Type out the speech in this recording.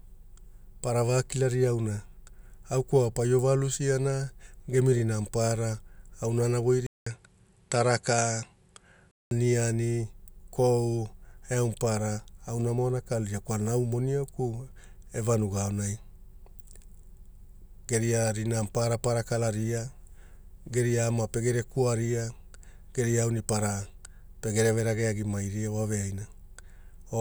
parava kilaria auna auku au pa iova lusia gemi rina maparara auna ana voiria taraka aniani kou eau maparara aunamo ana kalaria kwalana au moni auku e vanuga aonai geria rina maparara para kalaria geria ama pegere kuaria geria aunipara pegereve rage agimairia waveaina